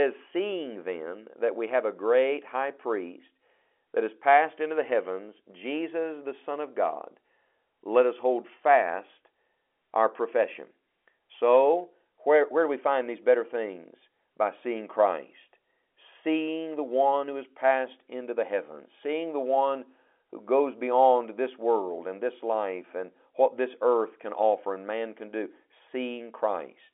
says, "Seeing then that we have a great high priest that has passed into the heavens, Jesus the Son of God, let us hold fast our profession." So, where, where do we find these better things? By seeing Christ, seeing the one who has passed into the heavens, seeing the one who goes beyond this world and this life and what this earth can offer and man can do, seeing Christ.